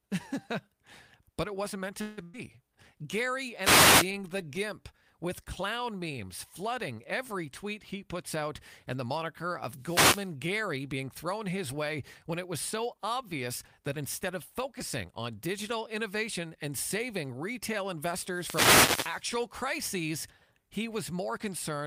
but it wasn't meant to be. Gary ended up being the GIMP, with clown memes flooding every tweet he puts out, and the moniker of Goldman Gary being thrown his way when it was so obvious that instead of focusing on digital innovation and saving retail investors from actual crises, he was more concerned